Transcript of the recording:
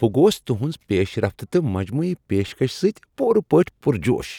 گوٚوس تُہنٛز پیش رفت تہٕ مجموعی پیشکش سۭتۍ پوٗرٕ پٲٹھۍ پرجوش۔